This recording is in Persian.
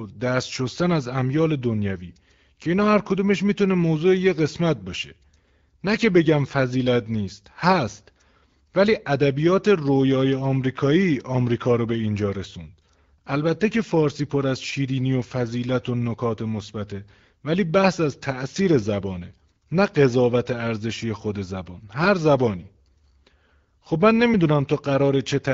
دست شستن از امیال دنیوی که اینا هر کدومش میتونه موضوع یه قسمت باشه نه که بگم فضیلت نیست هست ولی ادبیات رویای آمریکایی آمریکا رو به اینجا رسوند البته که فارسی پر از شیرینی و فضیلت و نکات مثبته ولی بحث از تأثیر زبانه نه قضاوت ارزشی خود زبان هر زبانی خب من نمیدونم تو قرار چه